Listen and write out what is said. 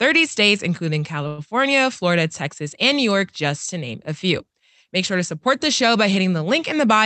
30 states, including California, Florida, Texas, and New York, just to name a few. Make sure to support the show by hitting the link in the bio